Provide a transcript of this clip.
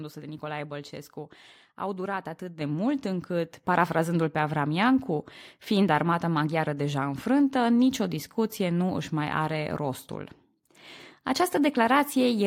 condusă de Nicolae Bălcescu au durat atât de mult încât, parafrazându-l pe Avram Iancu, fiind armata maghiară deja înfrântă, nicio discuție nu își mai are rostul. Această declarație